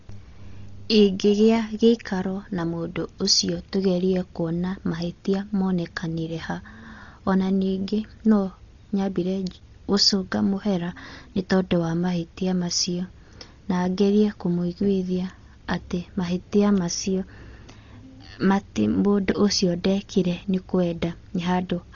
Ingĩgĩa gĩikaro na mũndũ ũcio tũgerie kuona mahĩtia monekanire ha. Ona ningĩ no nyambire gũcunga mũhera nĩ tondũ wa mahĩtia macio, na ngerie kũmũigwithia atĩ mahĩtia macio, mati mũndũ ũcio ndekire nĩ kwenda, nĩ handũ